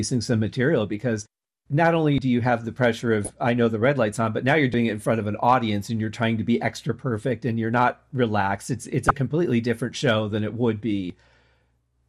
releasing some material because not only do you have the pressure of I know the red light's on, but now you're doing it in front of an audience and you're trying to be extra perfect and you're not relaxed. It's it's a completely different show than it would be